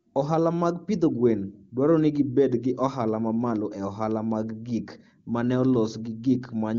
Ohala mag pidho gwen dwaro ni gibed gi ohala mamalo e ohala mag gik ma ne olos gi gik ma